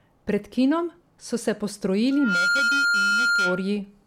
Pred kinom so se postrojili mopedi in motorji.